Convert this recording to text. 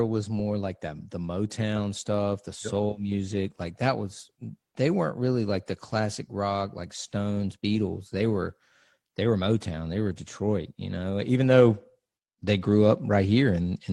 was more like that the Motown stuff, the soul music. Like that was, they weren't really like the classic rock, like Stones, Beatles. They were, they were Motown. They were Detroit, you know, even though they grew up right here in, in